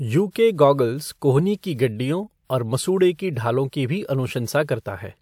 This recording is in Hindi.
यू के गॉगल्स, कोहनी गड्डीयाँ और मसूड़े ढालों की भी अनुशंसा करता है।